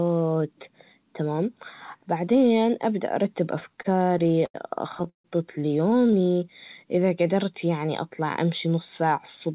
تمام؟ بعدين, أبدأ أرتب أفكاري, أخطط ليومي, إذا قدرت يعطي أطلع أمشي نص ساعة